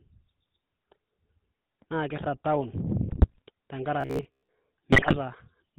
children naa kirag townvtenkaraki meeta